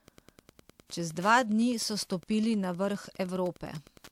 Čez dva dni so stopili na vrh Evrope.